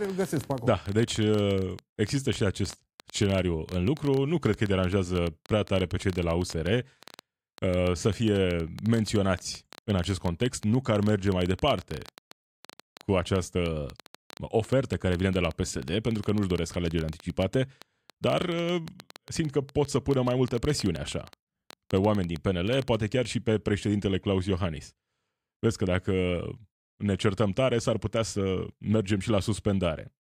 îl găsesc pe acolo. Da, deci uh, există și acest scenariu în lucru. Nu cred că deranjează prea tare pe cei de la USR uh, să fie menționați în acest context, nu că ar merge mai departe cu această ofertă care vine de la PSD, pentru că nu-și doresc alegeri anticipate, dar uh, simt că pot să pună mai multă presiune așa pe oameni din PNL, poate chiar și pe președintele Claus Iohannis. Vezi că dacă ne certăm tare, s-ar putea să mergem și la suspendare.